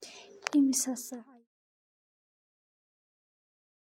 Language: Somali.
imisa saac ayuu tareenku ka baxaa nairobi